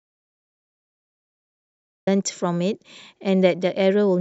learnt from it and that the error will